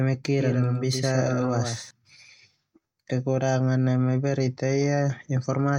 pemikiran luas. Kekurangan neme berita ia kadang informasi